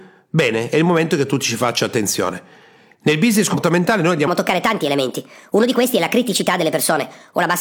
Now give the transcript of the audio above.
bene, è il momento che tu ci faccia attenzione. Nel business comportamentale noi andiamo a toccare tanti elementi. Uno di questi è la criticità delle persone o la bassa